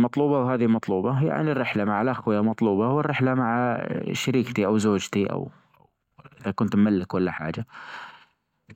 مطلوبة وهذي مطلوبة يعني الرحلة مع الاخوة مطلوبة والرحلة مع شريكتي او زوجتي او او اذا كنت مملك ولا حاجة